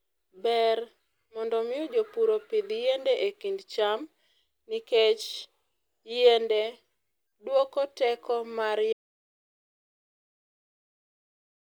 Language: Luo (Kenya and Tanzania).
Ber mondo mi jopur opidh yiende e kind cham nikech yiende duoko teko mar